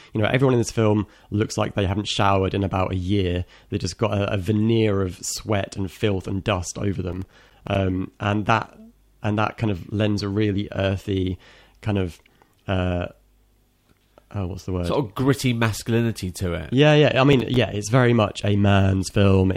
You know, everyone in this film looks like they haven't showered in about a year. They just got a, a veneer of sweat and filth and dust over them, um, and that and that kind of lends a really earthy kind of. Uh, oh, what's the word? Sort of gritty masculinity to it. Yeah, yeah. I mean, yeah, it's very much a man's film